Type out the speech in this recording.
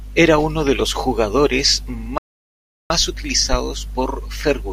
Era uno de los jugadores más utilizados por Ferguson.